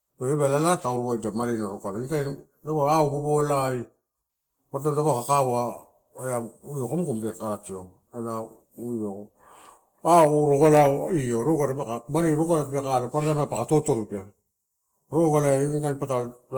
Pe irudia ela laa ta iruwaida mari ena rogula. Ini kain pe au boboalai, paparataim taupe ka kara ela kokomu pe karatio io aurogau io mari rogala ta peka alo paparataim pak totoridia. Roga elai inikain patalo